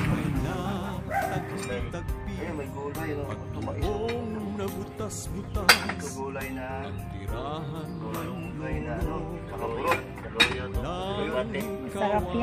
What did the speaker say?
Ayun, may gulay, no? Tumayo na butas-butas Gulay na tirahan ng gulay na ano Nakapuro Sarap